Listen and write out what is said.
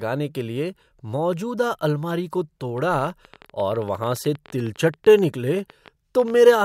लगाने के लिए मौजूदा अलमारी को तोड़ा और वहाँ से तिलचट्टे निकले तो मेरे